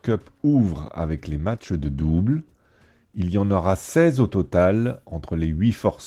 Cup ouvre avec les matchs de double. Il y en aura 16 au total, entre les 8 foursomes